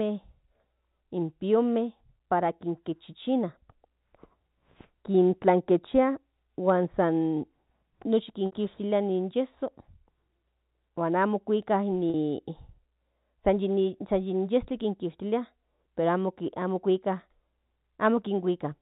in piome par kintlachichina kintlankechia huan san nochi kishtilia ni yeso huan amo kuika sanin yestli kishtilia pero amo kinhuika